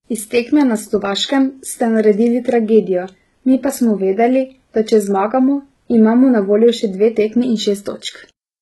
Iz tekme na Slovaškem ste naredili tragedijo, mi pa smo vedeli, da če zmagamo, imamo na voljo še dve tekmi in šest točk.